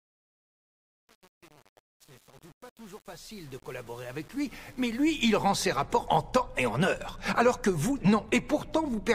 et les méthodes de ce bureau et de ses membres. Ce n'est sans doute pas toujours facile de collaborer avec lui, mais lui, il rend ses rapports en temps et en heure. Alors que vous, non. Et pourtant, vous